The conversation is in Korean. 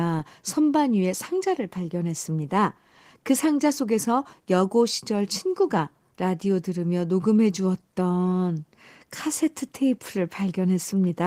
선반 위에 상자를 발견했습니다. 그 상자 속에서 여고 시절 친구가 라디오 들으며 녹음해 주었던 카세트 테이프를 발견했습니다.